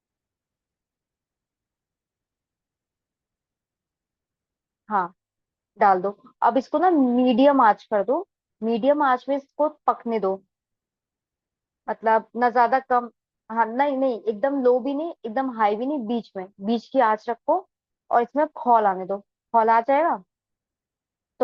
हाँ डाल दो अब इसको ना मीडियम आंच कर दो मीडियम आंच में इसको पकने दो मतलब ना ज्यादा कम हाँ नहीं नहीं एकदम लो भी नहीं एकदम हाई भी नहीं बीच में बीच की आंच रखो और इसमें आप खौल आने दो खौल आ जाएगा तो